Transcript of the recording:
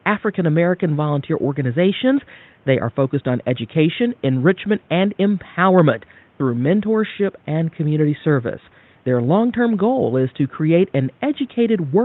African American volunteer organizations, they are focused on education, enrichment, and empowerment through mentorship and community service. Their long term goal is to create an educated